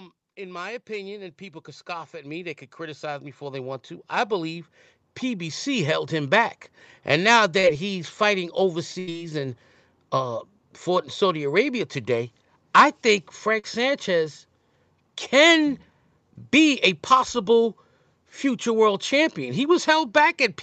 in my opinion, and people could scoff at me, they could criticize me for they want to. I believe PBC held him back, and now that he's fighting overseas and uh, fought in Saudi Arabia today, I think Frank Sanchez can be a possible future world champion. He was held back at